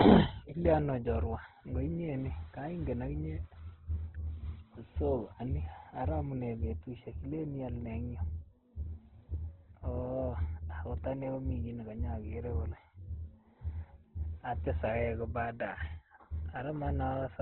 Iliyon oo chorwa ko inye nii, ngaa ingen akinye sokani, ara iamunee betusiek, ilen ial nee eng nyuu, ooh akot anee kami chi nekapokeere eng nyuu atyo sawek badae. Ara manasos